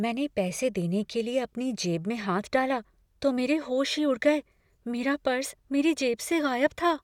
मैंने पैसे देने के लिए अपनी जेब में हाथ डाला, तो मेरे होश ही उड़ गए। मेरा पर्स मेरी जेब से गायब था!